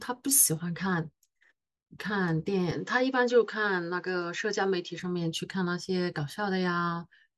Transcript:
他不喜欢看，看电，他一般就看那个社交媒体上面去看那些搞笑的呀，